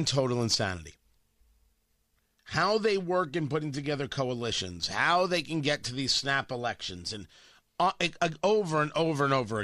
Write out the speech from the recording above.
total insanity how they work in putting together coalitions, how they can get to these snap elections, and uh, uh, over and over and over